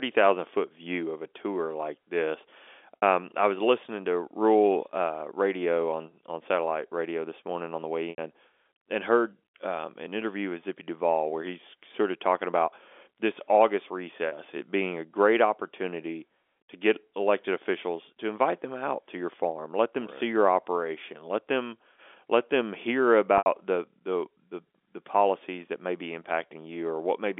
30,000 foot view of a tour like this um, I was listening to rural uh, radio on on satellite radio this morning on the way in, and heard um, an interview with Zippy Duvall where he's sort of talking about this August recess, it being a great opportunity to get elected officials to invite them out to your farm, let them right. see your operation, let them let them hear about the the the, the policies that may be impacting you or what may be